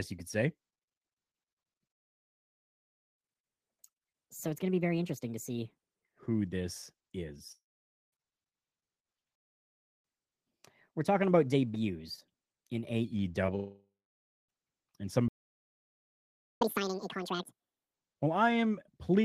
you could say. So it's going to be very interesting to see who this is. We're talking about debuts in AEW and somebody signing a contract. Well, I am